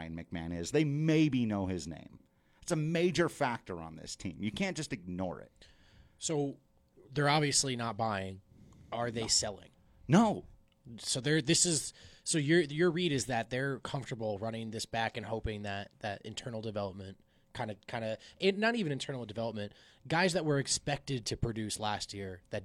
McMahon is. They maybe know his name. It's a major factor on this team. You can't just ignore it. So they're obviously not buying. Are they no. selling? No. So they're this is so your your read is that they're comfortable running this back and hoping that that internal development kind of kind of not even internal development guys that were expected to produce last year that